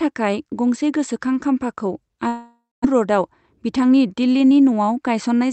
थाखाय गंसे गोसोखां खाम्फाखौ रडआव बिथांनि दिल्लीनि नआव गायसन्नाय